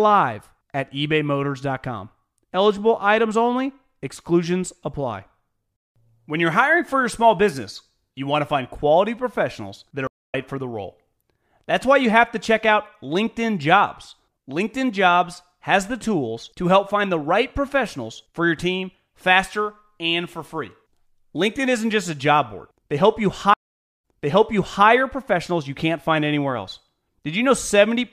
alive at ebaymotors.com. Eligible items only, exclusions apply. When you're hiring for your small business, you want to find quality professionals that are right for the role. That's why you have to check out LinkedIn Jobs. LinkedIn Jobs has the tools to help find the right professionals for your team faster and for free. LinkedIn isn't just a job board, they help you hire professionals you can't find anywhere else. Did you know 70%